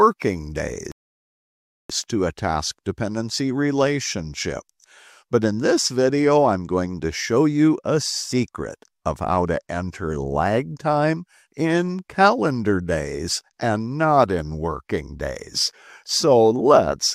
working days to a task dependency relationship. But in this video, I'm going to show you a secret of how to enter lag time in calendar days and not in working days. So let's